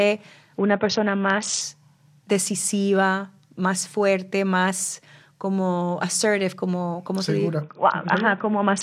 una persona más decisiva, más fuerte, más como assertive, como, como segura. ajá, como más